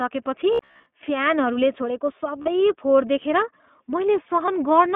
हेरिसकेपछि फ्यानहरूले छोडेको सबै फोहोर देखेर मैल सहन गर्न